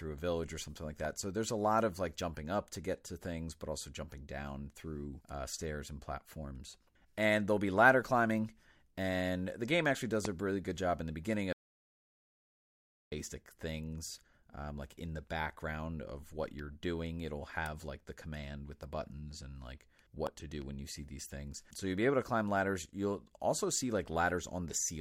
through a village or something like that. So there's a lot of like jumping up to get to things, but also jumping down through uh, stairs and platforms and there'll be ladder climbing. And the game actually does a really good job in the beginning of basic things. Um, like in the background of what you're doing, it'll have like the command with the buttons and like what to do when you see these things. So you'll be able to climb ladders. You'll also see like ladders on the ceiling